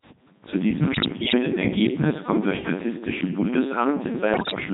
Zu diesem schockierenden Ergebnis kommt das statistische Bundesamt in seinem